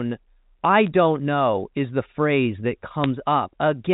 I don't know is the phrase that comes up again